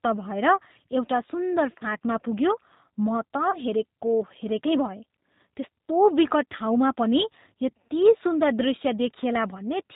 भएर एउटा सुन्दर फाँटमा पुग्यो, म त हेरेको हेरेकै भएँ। त्यस्तो विकट ठाउँमा पनि यति सुन्दर दृष्य देखिएला भन्ने